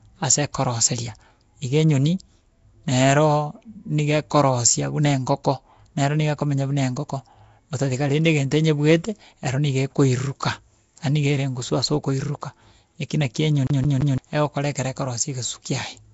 ase ekoroseria. Iga enyoni, nerooo niga ekorosia buna engoko, nero niga ekomenya buna engoko, otatiga rende egento enyebuete ero niga ekoiruruka, yaani iga ere engusu ase okoiruruka, eki naki enyoni egokora ekero ekorosia egesu kiaye.